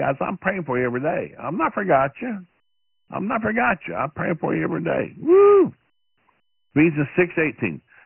guys, I'm praying for you every day. I'm not forgot you. I'm not forgot you. I'm praying for you every day. Woo. Ephesians 6.18.